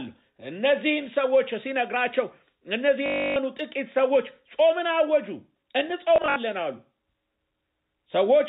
እነዚህን ሰዎች ሲነግራቸው፣ እነዚህ ጥቂት ሰዎች ጾምን አወጁ፣ እንጾማለን አሉ። ሰዎች